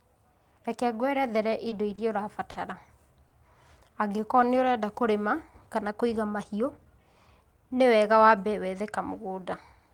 reke ngwerethere indo irĩa ũrabatara, angĩkorwo nĩ ũrenda kũrĩma kana kũiga mahiũ, nĩ wega wambe wethe kamũgũnda,